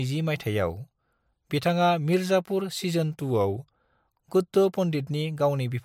माइथायाव, बिथाङा मिर्जापुर सिजन 2 आव गुड्डु पन्डितनि गावनि